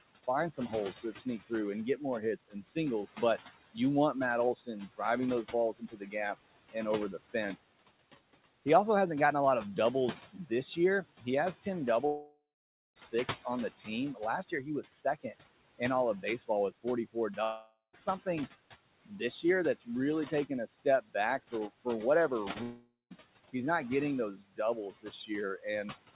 find some holes that sneak through and get more hits and singles. But you want Matt Olson driving those balls into the gap and over the fence. He also hasn't gotten a lot of doubles this year. He has 10 doubles, just sixth on the team. Last year, he was second in all of baseball with 44 doubles. that's something this year that's really taken a step back for, for whatever reason. He's not getting those doubles this year. And